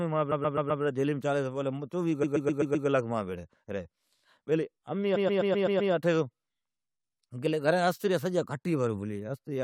بھی مان بھیڑی جیلیم چالیس بولی چوویھ کلاک۔ سبھ گھٹی